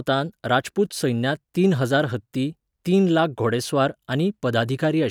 मतान राजपूत सैन्यांत तीन हजार हत्ती, तीन लाख घोडेस्वार आनी पदाधिकारी